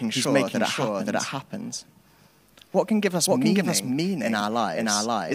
who's making sure that it happens? What can give us meaning in our lives?